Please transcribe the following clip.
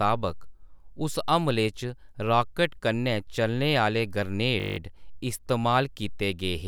मताबक, उस हमले च रॉकट कन्नै चलने आह्‌‌‌ले ग्रेनेड इस्तेमाल कीते गे